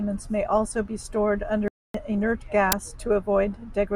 may also be stored under inert gas to avoid